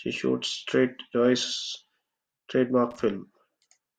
"She Shoots Straight", Joyce's trademark film.